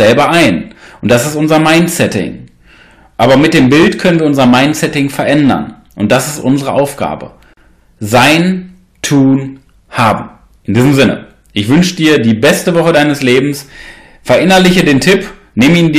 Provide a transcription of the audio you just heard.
selber ein. Und das ist unser Mindsetting. Aber mit dem Bild können wir unser Mindsetting verändern. Und das ist unsere Aufgabe. Sein, tun, haben. In diesem Sinne, ich wünsche dir die beste Woche deines Lebens. Verinnerliche den Tipp, nimm ihn